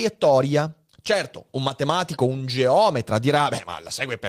traiettoria. Certo, un matematico, un geometra dirà, beh, ma la segue